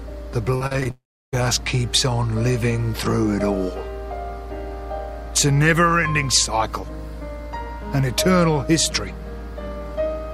The blade just keeps on living through it all. It's a never-ending cycle. An eternal history.